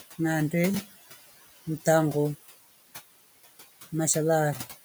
Ngande mtango na mashalaari.